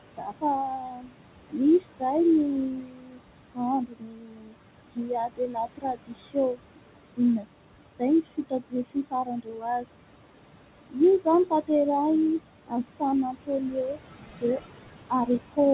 dafa misy zay ny andron'ny diodelatraditio